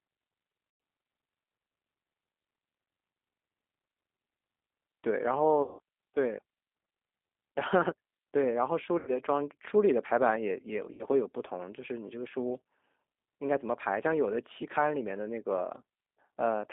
对，然后。对，对，然后书装书里的排版也也会有不同，就是你这个书应该怎么排。像有的期刊里面的那个，呃，它